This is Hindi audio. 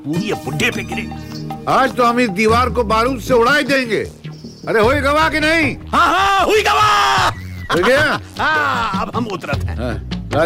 पूरी ये बुढ़े पे गिरे आज तो हम इस दीवार को बारूद से उड़ा ही देंगे अरे हुई गवाह कि नहीं हाँ हाँ हुई गवाह हो गया हाँ अब हम उतरते हैं हाँ,